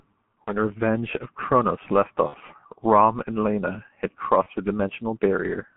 When "Revenge of Cronos" left off, Rom and Leina had crossed a dimensional barrier.